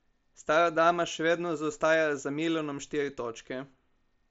Stara dama še vedno zaostaja za Milanom štiri točke.